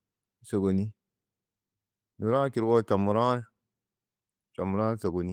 sôgoni, nûr-ã čuruwo čomur-ã sôgoni,